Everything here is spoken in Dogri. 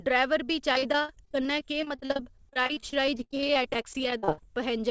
ड्राईवर बी चाहिदा कन्नै केह् मतलब प्राईज श्राइज केह् ऐ टैक्सियै दा पैहेंजर